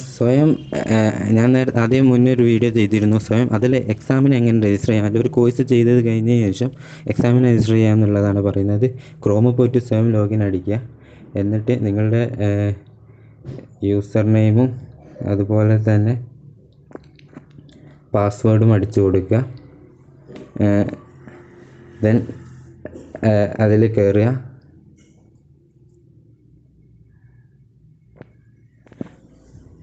സ്വയം ഞാൻ നേരത്തെ ആദ്യം മുന്നേ ഒരു വീഡിയോ ചെയ്തിരുന്നു സ്വയം അതിൽ എക്സാമിന് എങ്ങനെ രജിസ്റ്റർ ചെയ്യാം അല്ലെങ്കിൽ ഒരു കോഴ്സ് ചെയ്തത് കഴിഞ്ഞ ശേഷം എക്സാമിന് രജിസ്റ്റർ എന്നുള്ളതാണ് പറയുന്നത് ക്രോമ് പോയിട്ട് സ്വയം ലോഗിൻ അടിക്കുക എന്നിട്ട് നിങ്ങളുടെ യൂസർ നെയിമും അതുപോലെ തന്നെ പാസ്വേഡും അടിച്ചു കൊടുക്കുക ദെൻ അതിൽ കയറുക